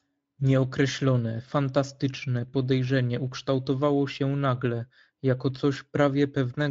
"Nieokreślone, fantastyczne podejrzenie ukształtowało się nagle jako coś prawie pewnego